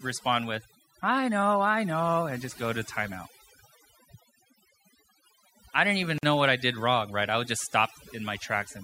respond with, I know, I know, and just go to timeout. I didn't even know what I did wrong, right? I would just stop in my tracks and